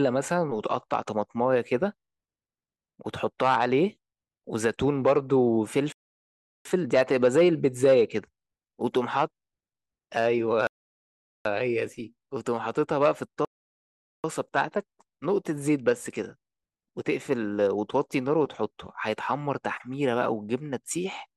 مثلا وتقطع طماطمايه كده وتحطها عليه وزيتون برضو وفلفل دي هتبقى زي البيتزاية كده وتقوم حاط ايوه هي دي وتقوم حاططها بقى في الطاسة بتاعتك نقطة زيت بس كده وتقفل وتوطي النار وتحطه هيتحمر تحميرة بقى والجبنة تسيح